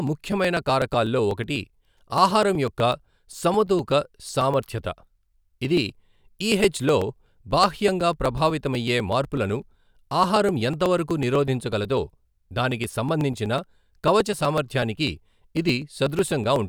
ముఖ్యమైన కారకాల్లో ఒకటి ఆహారం యొక్క సమతూక సామర్ద్యత. ఇది ఈహెచ్ లో బాహ్యంగా ప్రభావితమైయ్యే మార్పులను ఆహారం ఎంతవరకు నిరోధించగలదో దానికి సంబంధించిన కవచ సామర్థ్యానికి ఇది సదృశంగా